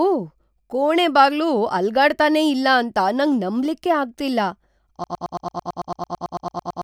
ಓಹ್, ಕೋಣೆ ಬಾಗ್ಲು ಅಲ್ಗಡ್ತಾನೆ ಇಲ್ಲ ಅಂತ ನಂಗ್ ನಂಬ್ಲಿಕ್ಕೇ ಅಗ್ತಿಲ್ಲ.